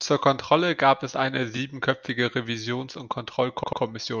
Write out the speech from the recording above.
Zur Kontrolle gab es eine siebenköpfige Revisions- und Kontrollkommission